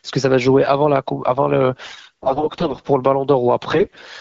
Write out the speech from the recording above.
parce que ça va se jouer avant la, cou- avant le, avant octobre pour le Ballon d'Or ou après.